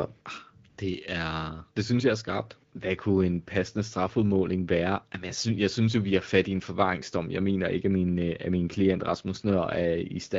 Det er... Det synes jeg er skarpt. Hvad kunne en passende strafudmåling være? Jamen, jeg, synes, jeg synes jo, vi har fat i en forvaringsdom. Jeg mener ikke, at min, øh, at min klient Rasmus Nør er i stand